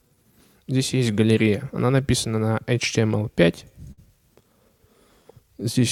Здесь есть галерея. Она написана на HTML5. Эм здесь